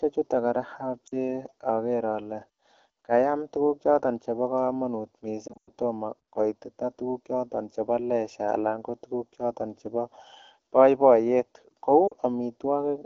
chuton koraa agere Kole kayam tuguk choton chebo kamanut mising kotomo koiyita tuguk choton chebo let anan ko tuguk choton chebo baibaiyet Kou amitwagik